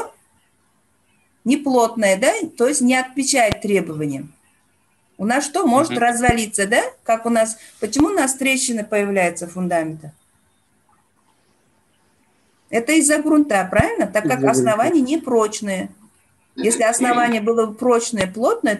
неплотное, да, то есть не отвечает требованиям. У нас что может угу. развалиться, да? Как у нас, почему у нас трещины появляются в фундаментах? Это из-за грунта, правильно? Так как основания непрочные. Если основание было прочное, плотное,